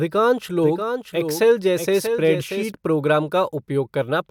अधिकांश लोग एक्सेल जैसे स्प्रेडशीट प्रोग्राम का उपयोग करना